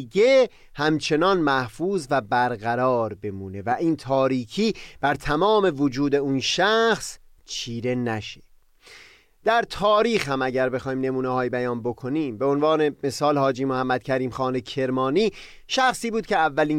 دیگه همچنان محفوظ و برقرار بمونه و این تاریکی بر تمام وجود اون شخص چیره نشه در تاریخ هم اگر بخوایم نمونه های بیان بکنیم به عنوان مثال حاجی محمد کریم خان کرمانی شخصی بود که اولین